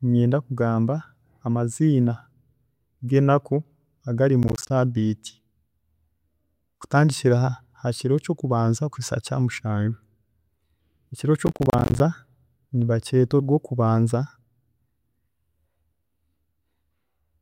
ninyenda kugamba amaziina g'enaku agari mu sabiiti kutandikira ahakiro kyokubanza kuhisya aha kyamushanju. Ekiro kyokubanza nibakyeeta orwokubanza,